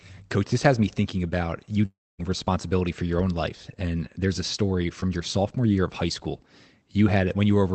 Coach, this has me thinking about you responsibility for your own life. And there's a story from your sophomore year of high school. You had, when you were over